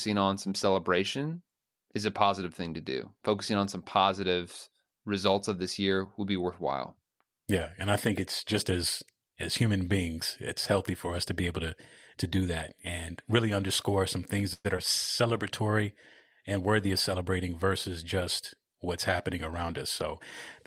on some celebration is a positive thing to do. Focusing on some positive results of this year will be worthwhile. Yeah. And I think it's just as as human beings, it's healthy for us to be able to, to do that and really underscore some things that are celebratory and worthy of celebrating versus just what's happening around us. So